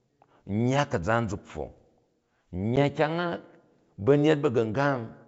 n yya ka̱za nzuk pfong. N yya kyring ba̱njet ba̱gumgang